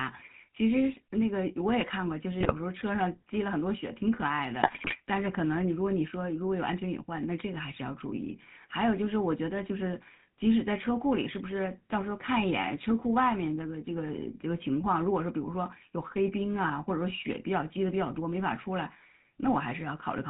其实是那个我也看过，就是有时候车上积了很多雪，挺可爱的。但是可能你如果你说如果有安全隐患，那这个还是要注意。还有就是，我觉得就是即使在车库里，是不是到时候看一眼车库外面这个这个这个情况，如果是比如说有黑冰啊，或者说雪比较积的比较多，没法出来。那我还是要考虑考